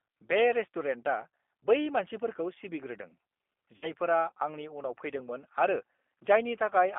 बे रेस्टुरेन्टा बै मानसिफोरखौ सिबिग्रोदों, जायफोरा आंनि उनाव फैदोंमोन आरो जायनि थाखाय